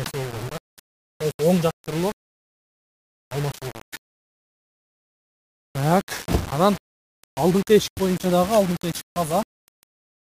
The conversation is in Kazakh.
нерсе болгон да то есть оң жак крыло алмашылган так анан алдыңкы эшик боюнча дагы алдыңкы эшик таза